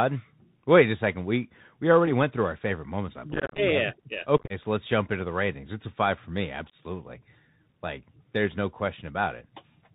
Todd, wait a second. We we already went through our favorite moments. I believe. Yeah, yeah, yeah, yeah. Okay, so let's jump into the ratings. It's a five for me, absolutely. Like, there's no question about it